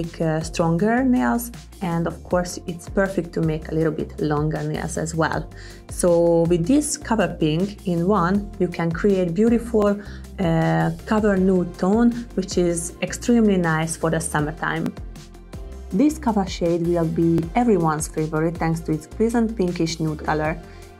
uh, stronger nails and of course it's perfect to make a little bit longer nails as well. So with this cover pink in one, you can create beautiful uh, cover nude tone, which is extremely nice for the summertime. This cover shade will be everyone's favorite thanks to its pleasant pinkish nude color.